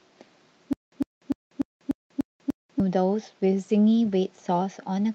Noodles with Zingy Red Sauce on a